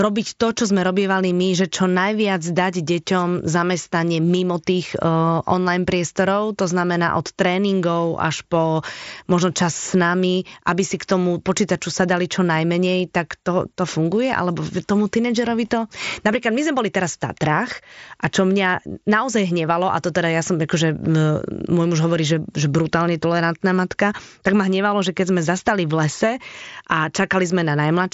robiť to, čo sme robievali my, že čo najviac dať deťom zamestanie mimo tých uh, online priestorov, to znamená od tréningov až po možno čas s nami, aby si k tomu počítaču sa dali čo najmenej, tak to, to funguje? Alebo tomu tínedžerovi to... Napríklad my sme boli teraz v Tatrach a čo mňa naozaj hnevalo, a to teda ja som akože, môj muž hovorí, že, že brutálne tolerantná matka, tak ma hnevalo, že keď sme zastali v lese a čakali sme na najmladšieho,